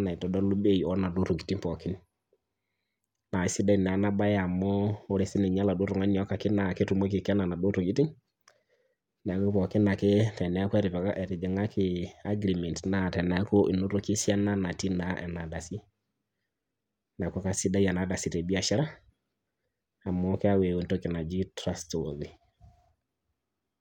itodolu bei onaduoo tokitin pookin naa sidai enabae, amu ore sininye oltungani oyakaki naa ketumoki aikena onaduoo tokitin neeku pookin ake peeeku etijingaki (agreement) naa teneyiolouni esiana onaduoo tokitin nayawuaki neeku kesidai enaa ardasi tebiashara amu keyau entoki naji (trustworthy)